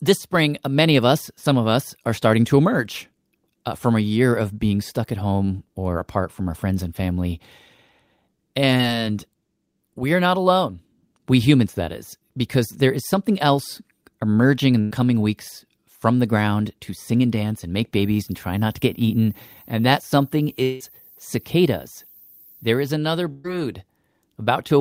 this spring, uh, many of us, some of us, are starting to emerge uh, from a year of being stuck at home or apart from our friends and family. And we are not alone. We humans, that is, because there is something else emerging in the coming weeks from the ground to sing and dance and make babies and try not to get eaten. And that something is cicadas. There is another brood about to